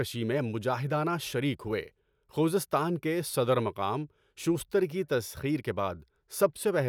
کشی میں مجاہدانہ شریک ہوئے، خوزستان کے صدر مقام شوستر کی تسخیر کے بعد سب سے